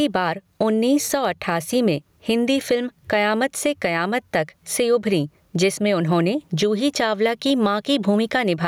बार उन्नीस सौ अट्ठासी में हिंदी फिल्म कयामत से कयामत तक, से उभरी, जिसमें उन्होंने जूही चावला की माँ की भूमिका निभाई।